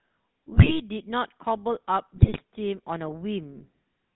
we did not cobble up this team on a whim